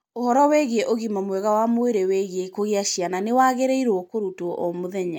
Ũhoro wĩgiĩ ũgima mwega wa mwĩrĩ wĩgiĩ kũgĩa ciana nĩ wagĩrĩirwo kũrutwo o mũthenya.